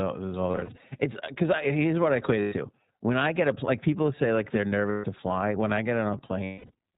all, this is all there is. It's because uh, here's what I equate to. When I get a like, people say like they're nervous to fly. When I get on a plane,